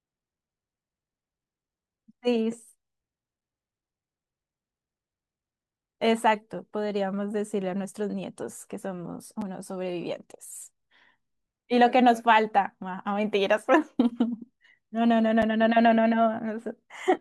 Sí, s- exacto. Podríamos decirle a nuestros nietos que somos unos sobrevivientes. Y lo que nos falta, ah, ah, mentiras. No, no, no, no, no, no, no, no, no, no.